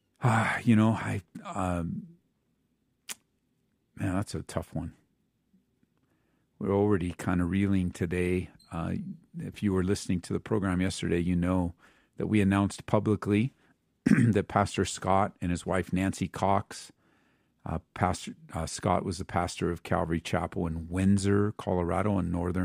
Ah, you know, I, um, man, that's a tough one. We're already kind of reeling today. Uh, if you were listening to the program yesterday, you know that we announced publicly that Pastor Scott and his wife Nancy Cox, uh, Pastor uh, Scott was the pastor of Calvary Chapel in Windsor, Colorado, in northern